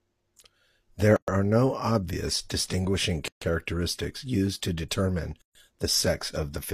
There are no obvious distinguishing characteristics used to determine the sex of the